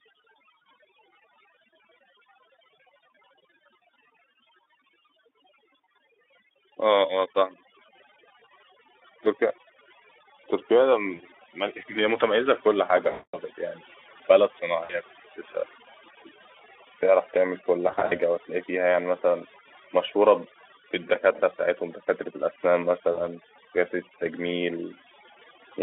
اه اه فاهم تركيا تركيا ده م- هي متميزه في كل حاجه اعتقد يعني بلد صناعيه كويسه تعرف تعمل كل حاجة وتلاقي فيها يعني مثلا مشهورة ب- بالدكاترة بتاعتهم دكاترة الأسنان مثلا دكاترة التجميل